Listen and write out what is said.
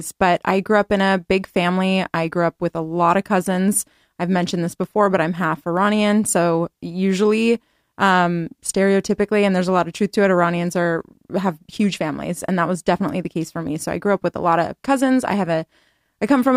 But I grew up in a big family. I grew up with a lot of cousins. I've mentioned this before, but I'm half Iranian, so usually um, stereotypically, and there's a lot of truth to it. Iranians are have huge families, and that was definitely the case for me. So I grew up with a lot of cousins. I have a, I come from